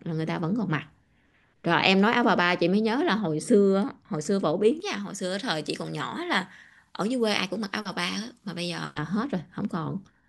là người ta vẫn còn mặc rồi em nói áo bà ba chị mới nhớ là hồi xưa á, hồi xưa phổ biến nha hồi xưa thời chị còn nhỏ là ở dưới quê ai cũng mặc áo bà ba á, mà bây giờ là hết rồi không còn